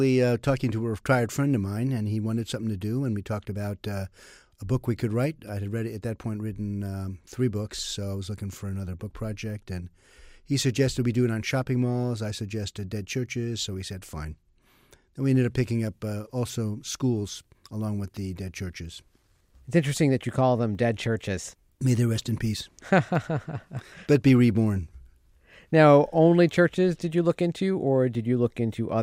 uh, talking to a retired friend of mine, and he wanted something to do, and we talked about uh, a book we could write. I had read at that point written um, three books, so I was looking for another book project, and he suggested we do it on shopping malls. I suggested dead churches, so he said fine. Then we ended up picking up uh, also schools along with the dead churches. It's interesting that you call them dead churches. May they rest in peace, but be reborn. Now, only churches did you look into, or did you look into